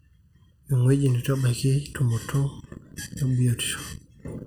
ewueji neitu ebaiki tumoto ebiotisho